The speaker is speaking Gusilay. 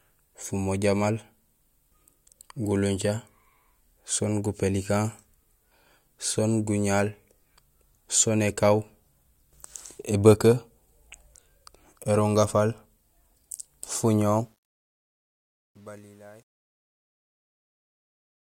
fumoja maal, gulunca, soon gupélikan, soon guñaal, soon ékaaw, ébekee, érunga faal, fuñooŋ, balilay, ékuunk.